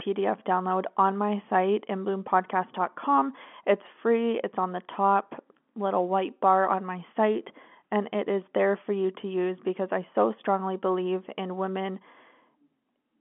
PDF download on my site, inbloompodcast.com. It's free, it's on the top little white bar on my site, and it is there for you to use because I so strongly believe in women